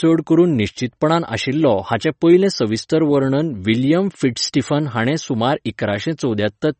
चड करून निश्चीतपणान आशिल्लो हाचें पयलें सविस्तर वर्णन विल्यम फिट्झस्टीफन हाणें सुमार इकराशें चौद्यात्तर